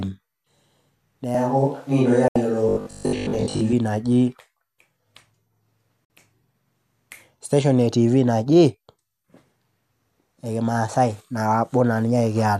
nikintoki ayiolo station e tifi naji ekimasaai naninye ake kiata